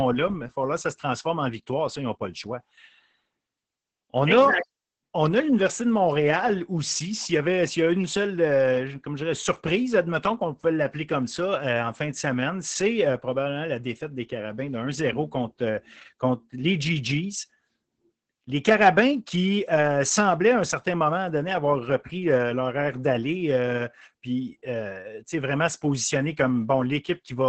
là, mais il faut là ça se transforme en victoire, ça, ils n'ont pas le choix. On a on a l'Université de Montréal aussi. S'il y avait s'il a une seule, euh, comme surprise, admettons qu'on pouvait l'appeler comme ça euh, en fin de semaine, c'est euh, probablement la défaite des Carabins de 1-0 contre, les GGs. Les Carabins qui semblaient à un certain moment donné avoir repris leur air d'aller, puis vraiment se positionner comme bon, l'équipe qui va,